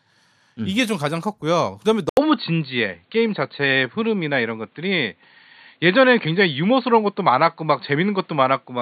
음. 이게 좀 가장 컸고요. 그다음에 너무 진지해 게임 자체의 흐름이나 이런 것들이 예전에 굉장히 유머스러운 것도 많았고 막 재밌는 것도 많았고